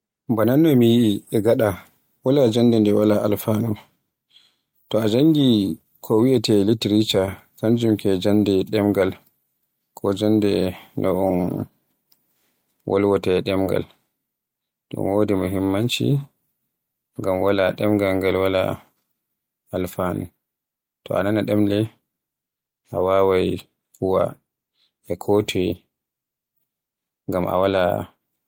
Ba non no mi yii e gaɗa wala jannde ɗe wala alfanu, to a janngi ko wiyeete literature kanjum ke jannde ɗemgal, ko jannde no ɗun wolwaata e ɗemgal. Ɗun wodi muhimmanci ngam wala ɗemgal ngal wala alfanu, to a nana ɗemle a waawai huuwa e toye ngam a wala